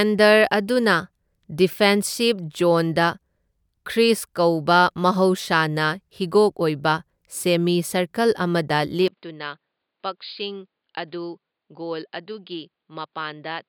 ꯑꯗꯨꯅ ꯗꯤꯐꯦꯟꯁꯤꯕ ꯖꯣꯟꯗ ꯀ꯭ꯔꯤꯖ ꯀꯧꯕ, ꯃꯍꯧꯁꯥꯅ ꯍꯤꯒꯣꯛ ꯑꯣꯏꯕ, ꯁꯦꯃꯤ ꯁꯔꯀꯜ ꯑꯃꯗ ꯂꯦꯞꯇꯨꯅ ꯄꯛꯁꯤꯡ ꯑꯗꯨ ꯒꯣꯜ ꯑꯗꯨꯒꯤ ꯄꯃꯥꯟꯗ